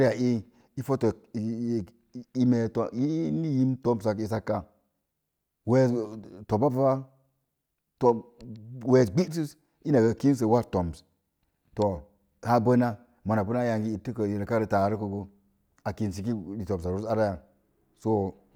a ii, pota i ii n toms esak ai wess topa pa in wess gbəsis in boo kən waz toms ta ha bona mona pi naa dangi itiko reka rə tariko gə a kin sə tomsa ros graye